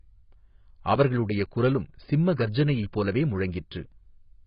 அவர்களுடைய குரலும் சிம்ம கர்ஜனையைப் போலவே முழங்கிற்று.